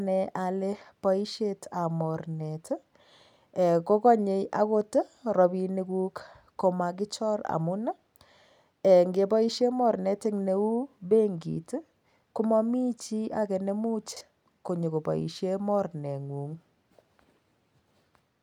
Ane Kole baishet ab mornet kokanye okot rabinik guk komakichor amun ngeoaishenbmornet Neu benkit komami chi age Neu chemornet ngung